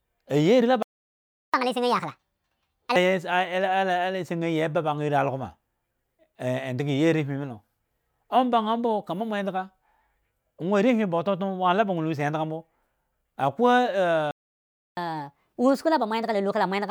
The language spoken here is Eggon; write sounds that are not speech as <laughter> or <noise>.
ayi are ta ba aa si aa yi awa <unintelligible> ala si aa la eba ba aa ri algo ma endga yi arewwi mi lo omba aa mbo kama moandga nwo arewhi ba ototno la ba nwo losi endga mbo akwai <hesitation> usku la ba moadga ala la kala moa engu